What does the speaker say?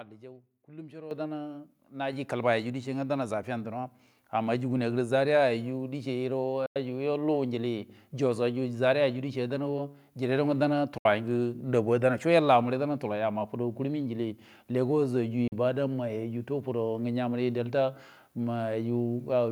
naji awal jau naji kilbai gede dacige din zafiyen nge duna amma zuguniyo zariya au yu diecio yo njili zariya yu dinwo jeringo a dan tulai yonge naji duna dan wo co yalla mun ama fudo kurmi ibadamma yegu legos yeyu ibabam ma yeyu ton fudonge nge nyemiri neja delta yen ge